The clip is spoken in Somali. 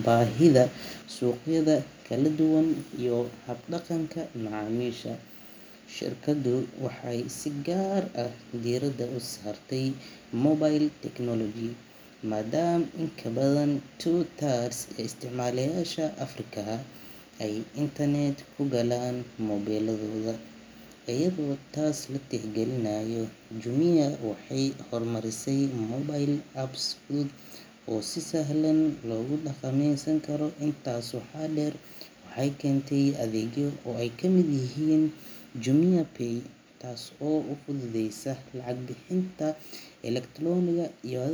baahida suuqyada kala duwan iyo habdhaqanka macaamiisha. Shirkaddu waxay si gaar ah diiradda u saartay mobile technology, maadaama in ka badan two thirds ee isticmaaleyaasha Afrika ay internet-ka ku galaan moobilladooda. Iyadoo taas la tixgelinayo, Jumia waxay horumarisay mobile apps fudud oo si sahlan loogu dukaameysan karo. Intaas waxaa dheer, waxay keentay adeegyo ay ka mid yihiin JumiaPay, taas oo fududeysa lacag bixinta elektaroonigga ah, iyadoo